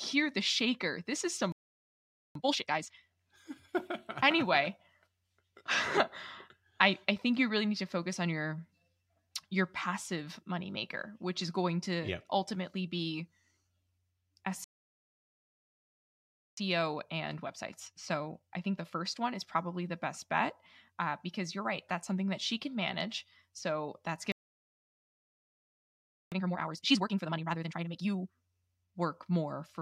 hear the shaker. This is some bullshit, guys. anyway, I, I think you really need to focus on your your passive moneymaker, which is going to yep. ultimately be SEO and websites. So I think the first one is probably the best bet uh, because you're right. That's something that she can manage. So that's giving her more hours. She's working for the money rather than trying to make you work more for